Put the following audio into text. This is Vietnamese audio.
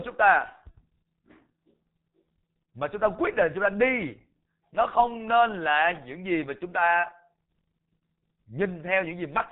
chúng ta Mà chúng ta quyết định chúng ta đi Nó không nên là những gì mà chúng ta Nhìn theo những gì mắt